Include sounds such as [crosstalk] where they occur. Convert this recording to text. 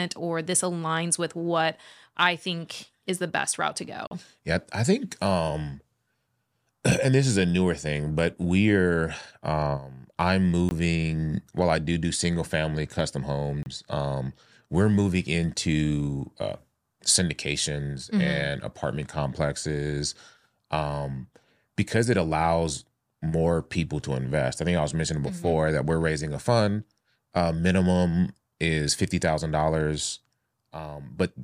or this aligns with what i think is the best route to go yeah i think um [clears throat] and this is a newer thing but we're um i'm moving well i do do single family custom homes um we're moving into uh, syndications mm-hmm. and apartment complexes um because it allows more people to invest. I think I was mentioning mm-hmm. before mm-hmm. that we're raising a fund. Uh, minimum is fifty thousand um, dollars, but